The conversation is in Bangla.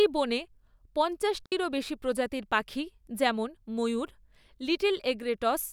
বনে পঞ্চাশটিরও বেশি প্রজাতির পাখি যেমন ময়ূর, লিটল এগ্রেটস,